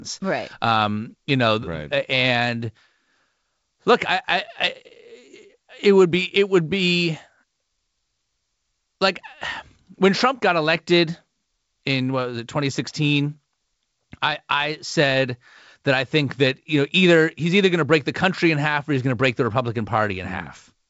Right. Um. You know. Right. And look, I, I, I it would be, it would be like when Trump got elected in what was it 2016, I I said that I think that you know either he's either going to break the country in half or he's going to break the Republican Party in mm-hmm. half.